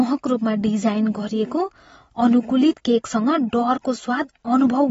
रूपमा डिजाइन गरिएको अनुकूलित केकसँग डरको स्वाद अनुभव